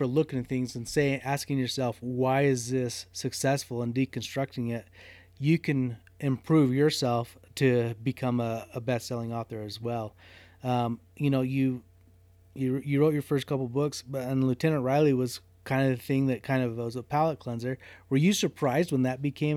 look into things and say, asking yourself, why is this successful and deconstructing it, you can improve yourself to become a, a best selling author as well. Um, you know, you, you, you wrote your first couple books, but, and Lieutenant Riley was kind of the thing that kind of was a palate cleanser. Were you surprised when that became